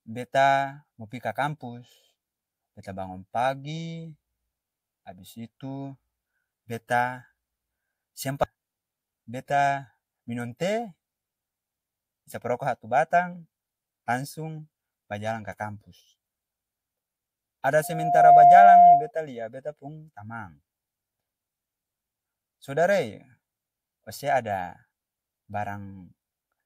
beta mo pi ka kampus, beta bangong pagi, abis itu, beta, seng pake beta, minong te', isap roko hatu batang, langsung, bajalang ka kampus. Ada sementara bajalang, beta lia beta pung tamang, sudara ee.! Ose ada, barang